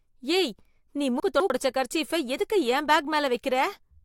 ஏய், நீ மூக்கு துடைச்ச கர்சீஃப்ப எதுக்கு என் பேக் மேல வைக்குற?